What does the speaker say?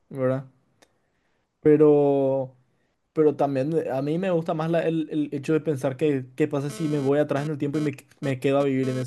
¿verdad? Pero... Pero también eh, a mí me gusta más la- el, el hecho de pensar que qué pasa si me voy atrás en el tiempo y me, me quedo a vivir en